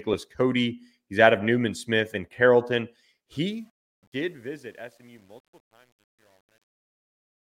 Nicholas Cody. He's out of Newman Smith in Carrollton. He did visit SMU multiple times this year already